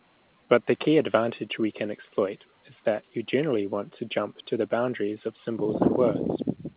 But the key advantage we can exploit is that you generally want to jump to the boundaries of symbols and words.